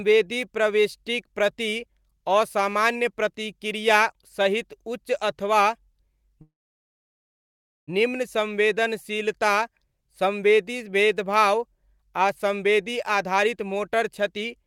सम्वेदी प्रविष्टिक प्रति असामान्य प्रतिक्रया सहित उच्च अथवा निम्न सम्वेदनशीलता, सम्वेदी भेदभाव आ सम्वेदी आधारित मोटर क्षति